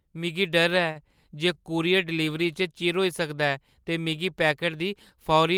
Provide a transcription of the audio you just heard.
मिगी डर ऐ जे कूरियर डलीवरी च चिर होई सकदा ऐ, ते मिगी पैकट दी फौरी